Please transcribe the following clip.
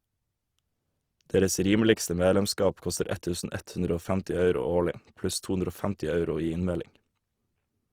Deres rimeligste medlemskap koster 1150 euro årlig pluss 250 euro i innmelding.